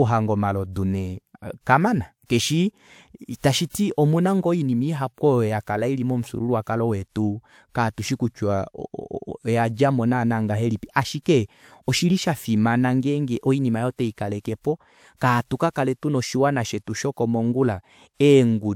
omalodu nee kamana tashiti omuna ngoo oinima ihapu oyo yakala ili momufyuululwakalo wetu katushi kutya o- o- o oyadjamo naana ngahelipi ashike oshili shafimana ngeenge oinima aayo otweikalekepo kahatukakale tuna oshiwana shetu shokomongula eengudi